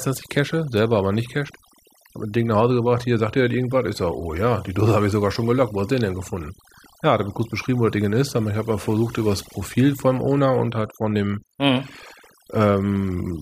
dass ich cache, selber aber nicht cache. Hab ein Ding nach Hause gebracht, hier sagt er halt irgendwas. Ich sage, oh ja, die Dose habe ich sogar schon gelockt. Wo hast du den denn gefunden? Ja, da habe ich kurz beschrieben, wo das Ding ist. ich habe versucht, über das Profil vom Owner und halt von dem mhm. Ähm,